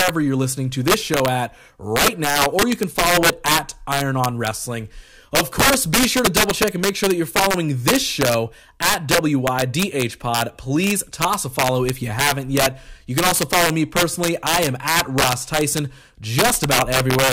you're listening to this show at right now, or you can follow it at Iron On Wrestling. Of course, be sure to double check and make sure that you're following this show at WYDH Pod. Please toss a follow if you haven't yet. You can also follow me personally. I am at Ross Theisen just about everywhere.